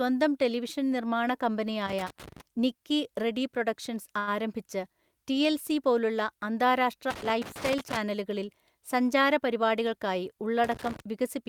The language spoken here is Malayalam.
സ്വന്തം ടെലിവിഷൻ നിര്‍മ്മാണ കമ്പനിയായ നിക്കി റെഡി പ്രൊഡക്ഷൻസ് ആരംഭിച്ച് ടിഎൽസി പോലുള്ള അന്താരാഷ്ട്ര ലൈഫ്സ്റ്റൈൽ ചാനലുകളിൽ സഞ്ചാര പരിപാടികൾക്കായി ഉള്ളടക്കം വികസിപ്പിക്കുന്നു.